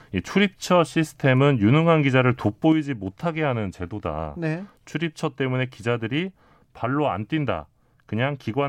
이 출입처 시스템은 유능한 기자를 돋보이지 못하게 하는 제도다. 네. 출입처 때문에 기자들이 발로 안 뛴다. 그냥 기관에서